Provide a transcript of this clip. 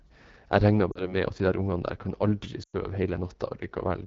Jeg regner med at de der ungene der kan aldri søv heile natta allikevel.